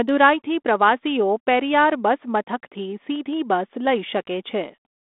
મદુરાઇથી પ્રવાસીઓ પેરિયાર બસ મથકથી સીધી બસ લઈ શકે છે.